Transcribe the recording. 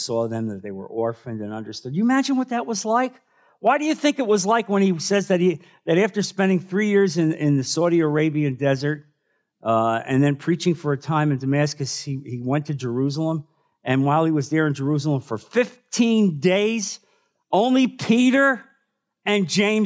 saw them that they were orphaned and understood. You imagine what that was like? Why do you think it was like when he says that he that after spending three years in, in the Saudi Arabian desert uh, and then preaching for a time in Damascus, he, he went to Jerusalem. And while he was there in Jerusalem for 15 days, only Peter and James